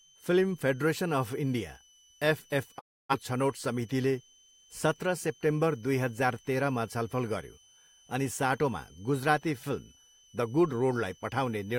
film federation of India, एफएफआईको छनोट समितिले सत्र सेप्टेम्बर दुई हजार तेह्रमा छलफल गऱ्यो अनि साटोमा गुजराती फिल्म द गुड रोडलाई पठाउने